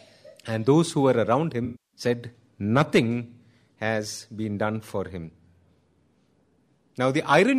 And those who were around him said, Nothing has been done for him. Now, the irony